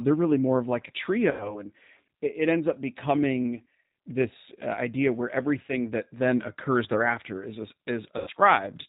they're really more of like a trio, and it, ends up becoming this uh, idea where everything that then occurs thereafter is is ascribed